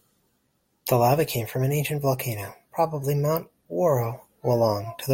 The lava came from an ancient volcano, probably Mount Warrawolong to the